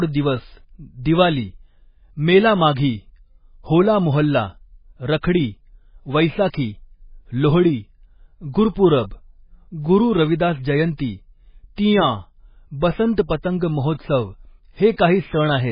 दिवस दिवाली, मेला माघी, होला मोहल्ला, रखड़ी, वैसाखी, लोहड़ी, गुरपूरब, गुरु रविदास जयंती, तीयाँ, बसंत पतंग महोत्सव हे काही सण